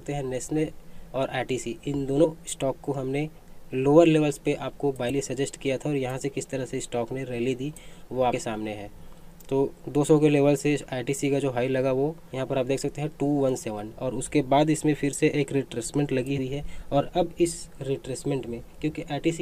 सकते हैं नेस्ले और आरटीसी इन दोनों स्टॉक को हमने लोअर लेवल्स पे आपको बाइंग लिए सजेस्ट किया था और यहाँ से किस तरह से स्टॉक ने रैली दी वो आपके सामने है तो 200 के लेवल से आईटीसी का जो हाई लगा वो यहाँ पर आप देख सकते हैं टू वन सेवन और उसके बाद इसमें फिर से एक रिट्रेसमेंट लगी हुई है और अब इस रिट्रेसमेंट में क्योंकि आर